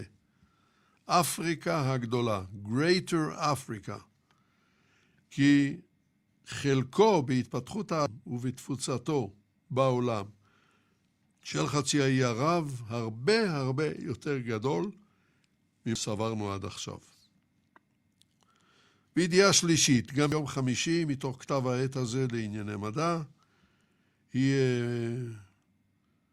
אפריקה הגדולה, Greater Africa, כי חלקו בהתפתחות האדם ובתפוצתו בעולם של חצי האי ערב הרבה הרבה יותר גדול ממה שסברנו עד עכשיו. וידיעה שלישית, גם מיום חמישי, מתוך כתב העת הזה לענייני מדע, היא אה,